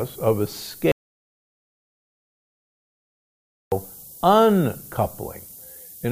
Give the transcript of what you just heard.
of escape uncoupling. In